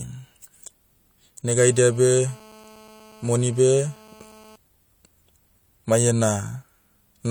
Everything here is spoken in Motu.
Negaidia beh, moni beh, maiena,